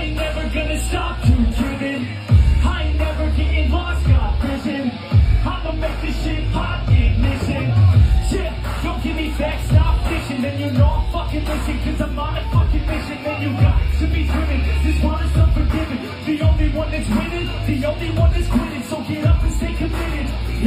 ain't never gonna stop too driven. I ain't never getting lost, got prison. I'ma make this shit pop ignition. shit, don't give me back, stop fishing. Then you know I'm fucking missing, cause I'm on a fucking mission. Then you got to be driven. This one is unforgiving. The only one that's winning, the only one that's quitting. So get up and stay committed.